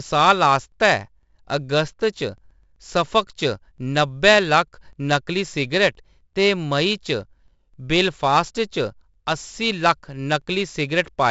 मसाल आस्तै, अगस्त च सफक च नब्बै लक्ख नकली सिगरट ते मेई च बेलफास्ट च अस्सी लक्ख नकली सिगरट